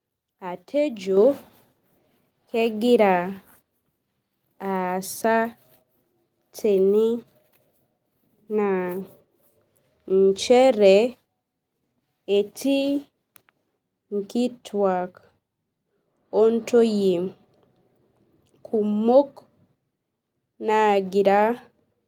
atejo nakegira aasa tene na nchere etii nkituak ontoyie kumok nagira